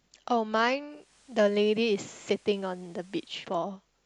oh mine the lady is sitting on the beach ball